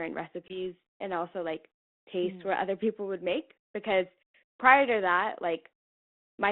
recipes and also like taste mm. what other people would make because prior to that, like my